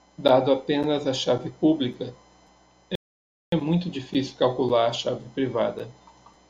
Dado apenas a chave pública?, é muito difícil calcular a chave privada.